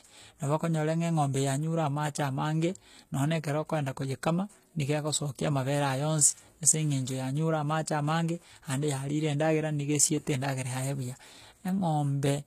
Nabo okonyora ng'a eng'ombe eye yanyure amache amange, nonye ekero okoenda koyekama, niga egosokia amabere aye onsi ase eng'encho yanyure amache amange ande yarire endagera nigaesiete endagera yaye buya. Eng'ombe